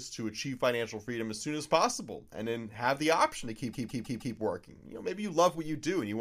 to achieve financial freedom as soon as possible and then have the option to keep working. You know, maybe you love what you do and you